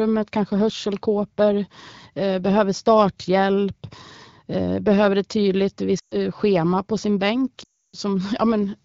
kanske hörselkåpor, eh, behöver starthjälp eh, behöver ett tydligt vis, eh, schema på sin bänk, som, ja, men,